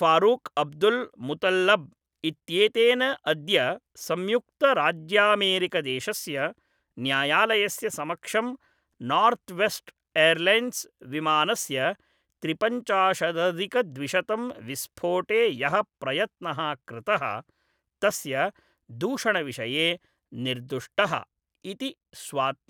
फ़ारूक् Abdulmutallab इत्येतेन अद्य संयुक्तराज्यामेरिकादेशस्य न्यायालयस्य समक्षं नार्थ्वेस्ट् एर्लैन्स् विमानस्य त्रिपञ्चाशदधिकद्विशतं विस्फोटे यः प्रयत्नः कृतः तस्य दूषणविषये 'निर्दुष्टः' इति स्वात्मानम्